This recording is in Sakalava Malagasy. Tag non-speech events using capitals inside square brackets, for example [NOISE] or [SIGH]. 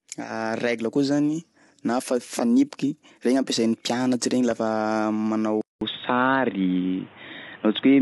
[HESITATION] Règle koa zany na fa- fanipiky, regny ampiasain'ny mpianatsy regny lafa [HESITATION] manao sary, raha ohatsy ka hoe